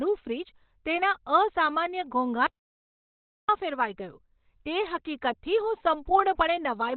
fridge તેના અસામાન્ય ઘોંઘાટ ફેરવાઈ ગયું, તે હકીકતથી હું સંપૂર્ણપણે નવાઈમાં